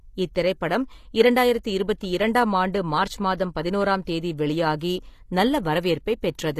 இத்திரைப்படம் இரண்டாயிரத்தி இருபத்தி இரண்டாம் ஆண்டு மார்ச் மாதம் பதினோராம் தேதி வெளியாகி, நல்ல வரவேற்பைப் பெற்றது.